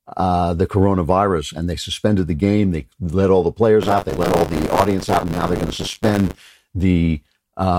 uh, the coronavirus and they suspended the game. They let all the players out. They let all the audience out, and now they're going to suspend the,